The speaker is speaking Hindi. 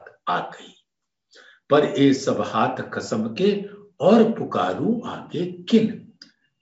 आ गई पर ए सब हाथ खसम के और पुकारू आगे किन